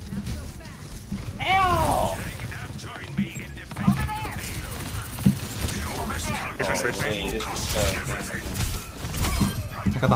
uh, I got the